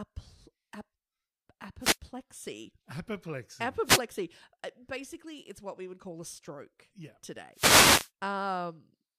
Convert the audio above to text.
a, pl- apoplexy. Apoplexy. Apoplexy. Uh, basically, it's what we would call a stroke yeah. today. Yeah. Um,